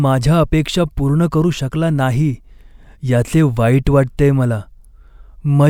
माझ्या अपेक्षा पूर्ण करू शकला नाही याचे वाईट वाटतेय मला.